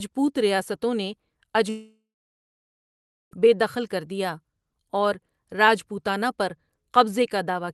راجپوت ریاستوں نے اجمیر بے دخل کر دیا اور راجپوتانہ پر قبضے کا دعویٰ